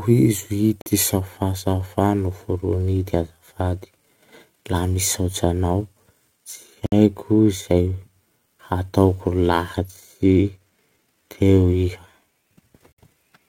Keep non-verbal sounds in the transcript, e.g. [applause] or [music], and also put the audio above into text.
Tohizo ity safasafa noforony ity azafady: "La misaotry anao. Tsy haiko zay hataoko raha tsy [hesitation] teo iha